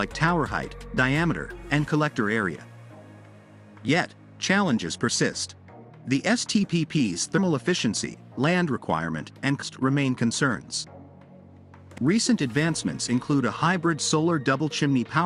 like tower height, diameter, and collector area. Yet, challenges persist. The STPP's thermal efficiency, land requirement, and cost remain concerns. Recent advancements include a hybrid solar double chimney power